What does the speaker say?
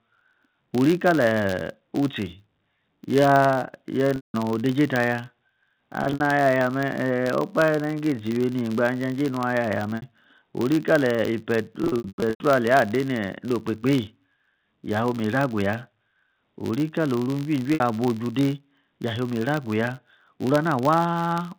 ori kalii utsii ya yananor ode-jie taya ana-ayor ayameh okphe na wu-ngo izi iwieni egba nidijanjie nwa yor aya meh. Ori kale ipetro alia ade ne okpekprie ya hom iri aguya kali oru juii, juii abuor ojwide ya hom iri aguya. Orana waa'